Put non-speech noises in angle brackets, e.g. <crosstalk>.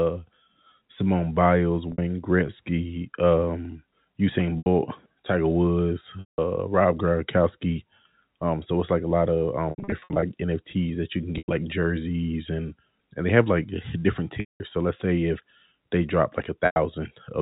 Simone Biles, Wayne Gretzky, um. Usain Bolt, Tiger Woods, uh, Rob Gronkowski. Um, so it's like a lot of um different like NFTs that you can get, like jerseys, and and they have like <laughs> different tiers. So let's say if they drop like a thousand of